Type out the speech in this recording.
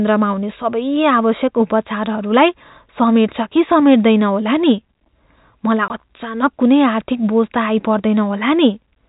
केन्द्रमा हुने सबै आवश्यक उपचारहरूलाई समेट्छ कि समेट्दैन होला नि? मलाई अचानक कुनै आर्थिक बोझ त आइपर्दैन होला नि!